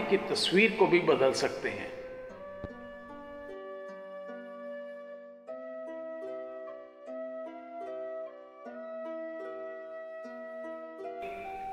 की तस्वीर को भी बदल सकते हैं